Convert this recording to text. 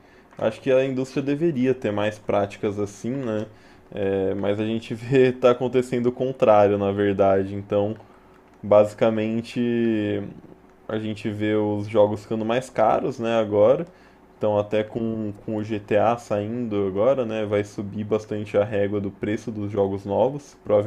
acho que a indústria deveria ter mais práticas assim, né? É, mas a gente vê tá acontecendo o contrário, na verdade. Então, basicamente, a gente vê os jogos ficando mais caros, né, agora. Então, até com, com o GTA saindo agora, né, vai subir bastante a régua do preço dos jogos novos.